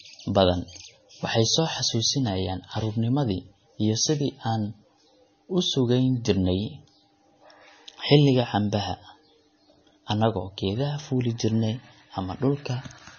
badan waxay soo xusuusinayaan carruurnimadii iyo sidi aan u sugayn jirnay xilliga cambaha, anagoo geedaha fuuli jirnay ama dhulka